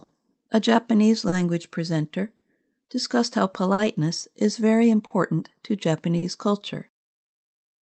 a Japanese language presenter discussed how politeness is very important to Japanese culture.